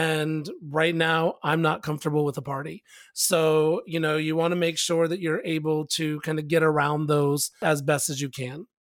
and right now, I'm not comfortable with a party. So, you know, you want to make sure that you're able to kind of get around those as best as you can.